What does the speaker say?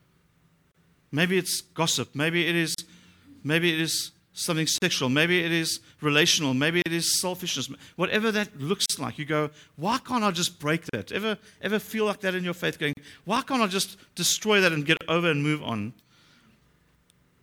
Maybe it's gossip. Maybe it is, maybe it is something sexual, maybe it is relational, maybe it is selfishness, whatever that looks like, you go, why can't I just break that? Ever, ever feel like that in your faith, going, why can't I just destroy that and get over and move on?